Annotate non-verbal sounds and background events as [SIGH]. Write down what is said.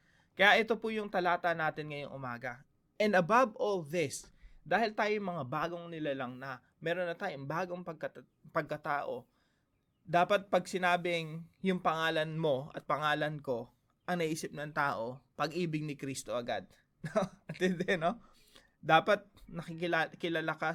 Kaya ito po yung talata natin ngayong umaga. And above all this, dahil tayo mga bagong nilalang na, meron na tayong bagong pagkata- pagkatao, dapat pag sinabing yung pangalan mo at pangalan ko, ang naisip ng tao, pag-ibig ni Kristo agad. at [LAUGHS] hindi, no? Dapat nakikilala ka